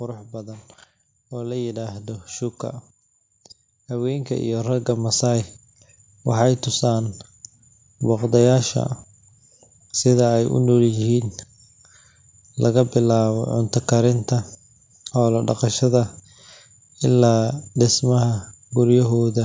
qurux badan oo la yiraahdo shuka. Haweenka iyo ragga Maasai waxay tusaan booqdayaasha sida ay u noolyihiin – laga bilaabo cunto karinta, xoolo dhaqashada, ilaa dhismaha guryahooda